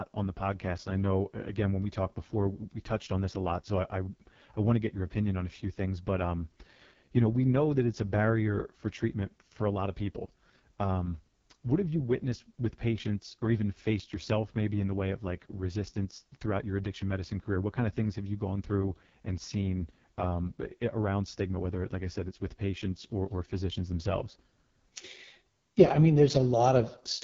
on the podcast, and I know uh, again when we talked before, we touched on this a lot. So I, I, I want to get your opinion on a few things, but um, you know, we know that it's a barrier for treatment for a lot of people. Um, what have you witnessed with patients, or even faced yourself, maybe in the way of like resistance throughout your addiction medicine career? What kind of things have you gone through and seen um, around stigma, whether like I said, it's with patients or or physicians themselves? Yeah, I mean, there's a lot of